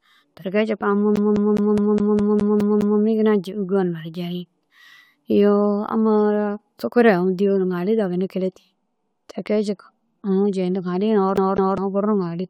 Ti ke jikalu amma migina gonumere jeni. Iyoo amma ara sukura au dîyo ŋahili dagini kile dîi. Tike jika ŋahili na aú ra aú gur na ŋahili